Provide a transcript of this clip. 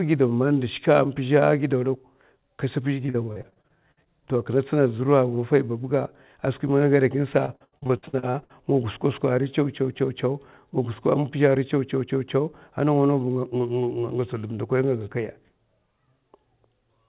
tsina kadè dalay ɓabbga, ngo gusokoy kosuk airy chèwchèw. vo gus mpizhè ariy chèwchèw anawa nawa ba